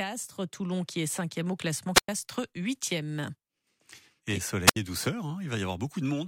Castres. Toulon qui est cinquième au classement, Castres huitième. Et soleil et douceur, hein. il va y avoir beaucoup de monde